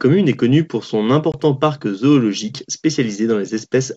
commune est connue pour son important parc zoologique spécialisé dans les espèces